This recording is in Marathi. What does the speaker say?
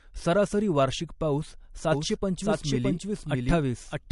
सरासरी वार्षिक पाऊस सातशे पंचवीस म़िलि अठ्ठावीस.